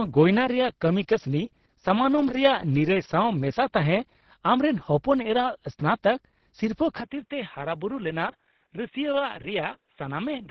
ᱜᱚᱭᱱᱟ ᱨᱮᱭᱟᱜ ᱠᱟᱹᱢᱤ ᱠᱟᱹᱥᱱᱤ, ᱥᱟᱢᱟᱱᱚᱢ ᱨᱮᱭᱟᱜ ᱱᱤᱨᱟᱹᱭ ᱥᱟᱶ ᱢᱮᱥᱟᱜ ᱛᱟᱦᱮᱸ, ᱟᱢ ᱨᱮᱱ ᱦᱚᱯᱚᱱ ᱮᱨᱟᱣᱟᱜ ᱥᱱᱟᱛᱚᱠ ᱥᱤᱨᱯᱟᱹ ᱠᱷᱟᱹᱛᱤᱨ ᱛᱮ ᱦᱟᱨᱟᱵᱩᱨᱩ ᱞᱮᱱᱟ ᱨᱟ ᱥᱟᱹᱨᱤᱭᱟᱜ ᱨᱮᱭᱟᱜ ᱥᱟᱱᱟᱢᱮ